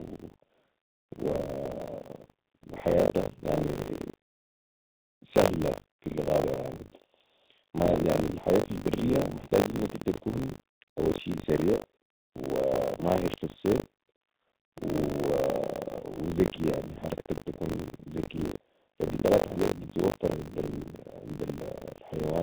وحياتا يعني سهلا في الغابة يعني الحياة في البرية محتاجه انك أنت تكون اول شي سريع وماهر في الصيد وزكي يعني حركتك تكون زكيه فا دي تلاته حجات بتتوفر عند الحيوان